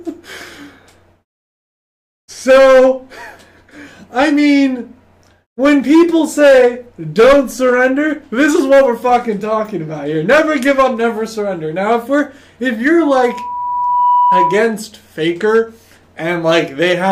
so, I mean, when people say don't surrender, this is what we're fucking talking about here. Never give up, never surrender. Now, if we're if you're like against Faker and like they have